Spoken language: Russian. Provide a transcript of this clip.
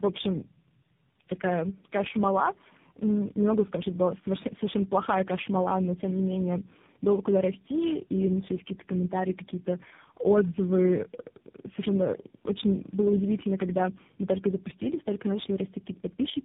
общем, такая каша-мала. Не могу сказать, что это была совершенно плохая каша-мала, но, тем не менее, было куда расти, и начались какие-то комментарии, какие-то отзывы совершенно очень было удивительно, когда мы только запустились, только начали расти какие-то подписчики,